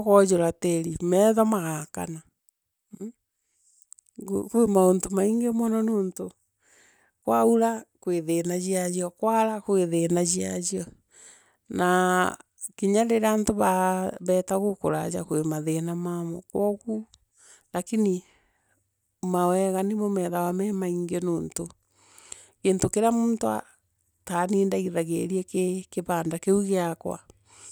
ukaujura tiiri meetha magaakana uu kwi mauntu maingi mono nuntu kwaura kwi thina uacio kwaara kwi thiina ciacio Naa kinya riria antu baa beita gukuraya kwi mathina maamo koogu lakini mawega nimo meithagirwa memaingi nuntu gintu kiria muntu ta aniindagiiria gi kibanda kiu giakwa